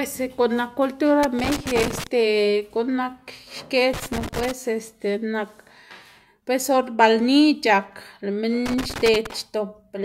puese guꞌn nak cultura mexe este guꞌn nak xkiedznu pues este nak pues or ba lni c̲h̲ak lë' minn xded xdop be